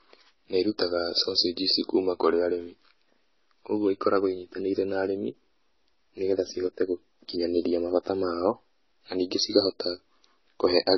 , na irutaga sausage ici kuuma kũrĩ arĩmi. Kwoguo ikoragwo inyitanĩire na arĩmi nĩgetha cihote gũkinyanĩria mabata mao, na ningĩ cikahota kũhe